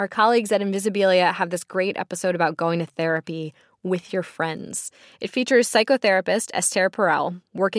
Our colleagues at Invisibilia have this great episode about going to therapy with your friends. It features psychotherapist Esther Perel working